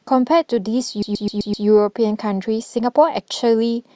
compared to these European countries Singapore actually